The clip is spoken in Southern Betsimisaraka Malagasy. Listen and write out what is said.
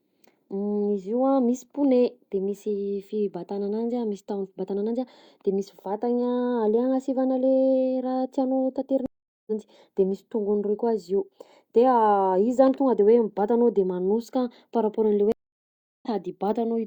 izy io a misy pneu, de misy fibatana ananjy a, misy tahony fibatana ananjy de misy vatagny a le agnasivana le raha tianao taterina aminanjy de misy tongony roy koa izy io, de izy zany tonga de hoe mibata anao de manosika par rapport an'le hoe sady hibata anao